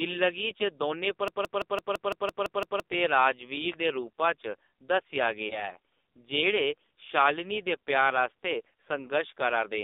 दिल्लगी च दोनें ते राजवीर दे रूपा च दस्सेआ गेआ ऐ, जेह्‌‌ड़े शालिनी दे प्यार आस्तै संघर्श करा दे